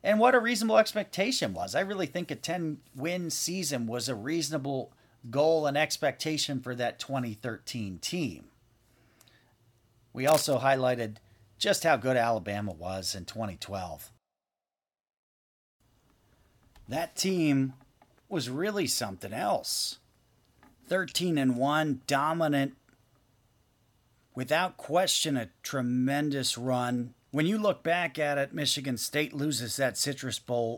and what a reasonable expectation was. I really think a 10 win season was a reasonable goal and expectation for that 2013 team. We also highlighted just how good Alabama was in 2012. That team was really something else. 13 and 1, dominant, without question, a tremendous run. When you look back at it, Michigan State loses that Citrus Bowl